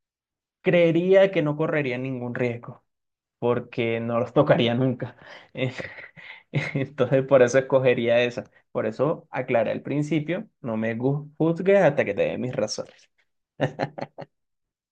creería que no correría ningún riesgo, porque no los tocaría nunca. Entonces, por eso escogería esa. Por eso aclaré al principio, no me gu- juzgues hasta que te dé mis razones.